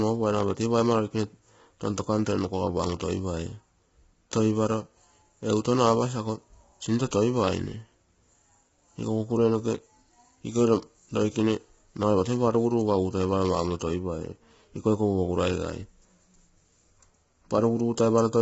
nopai, nagai iopa tee paigomma loikene tontokammo toi ama kuago opangu toi pai. Toiparo egu tono aapasi ako sinto toipainene. Iko kukurei noke. Ikoi loikene noke nagai iopa toi paruguru iopa utaiparo iopa toipai, ikoi kopo poguraigai. Paruguru utaiparo